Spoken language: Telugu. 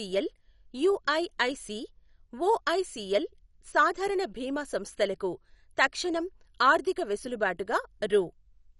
యూఐఐసీ, ఓఐసీఎల్ సాధారణ బీమా సంస్థలకు తక్షణం ఆర్థిక వెసులుబాటుగా రూ.